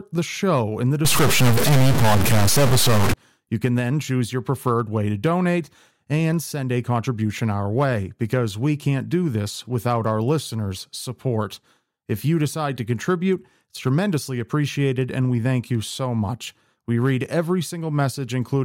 the show in the description of any podcast episode. You can then choose your preferred way to donate and send a contribution our way because we can't do this without our listeners' support. If you decide to contribute, it's tremendously appreciated and we thank you so much. We read every single message included